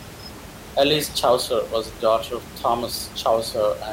Alice Chaucer was a daughter of Thomas Chaucer and